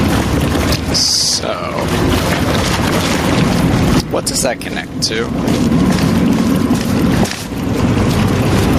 So, what does that connect to?